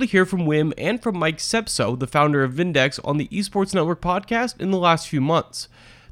to hear from Wim and from Mike Sepso, the founder of Vindex, on the Esports Network podcast in the last few months.